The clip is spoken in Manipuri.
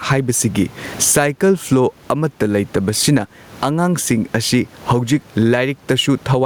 ꯍꯥꯏꯕꯁꯤꯒꯤ ꯁꯥꯏꯀꯜ ꯐ꯭ꯂꯣ ꯑꯃꯠꯇ ꯂꯩꯇꯕ ꯁꯤꯅ ꯑꯉꯥꯡꯁꯤꯡ ꯑꯁꯤ ꯍꯧꯖꯤꯛ ꯂꯥꯏꯔꯤꯛꯇꯁꯨ ꯊꯋꯥꯏ